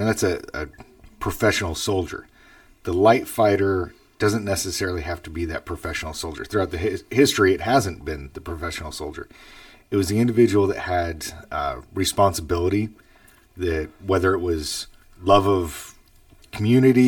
know, that's a, a professional soldier. The light fighter doesn't necessarily have to be that professional soldier. Throughout the his- history, it hasn't been the professional soldier. It was the individual that had uh, responsibility, that whether it was love of community